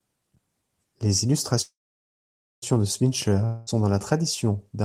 Les illustrations de Zwintscher sont dans la tradition d'un